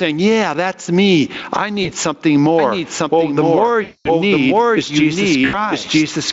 saying, Yeah, that's me. I need something more. Well, the more need is Jesus Christ.